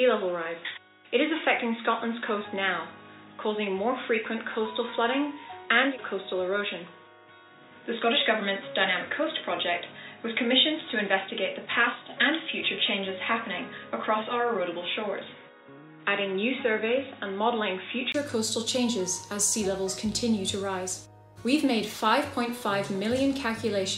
level rise. It is affecting Scotland's coast now, causing more frequent coastal flooding and coastal erosion. The Scottish Government's Dynamic Coast project was commissioned to investigate the past and future changes happening across our erodible shores adding new surveys and modelling future coastal changes as sea levels continue to rise. We've made 5.5 million calculations